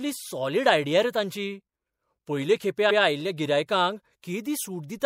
solid idea रे तांची, पयलें खेपे आयिल्ल्या गिरायकांक केदी सूट दितात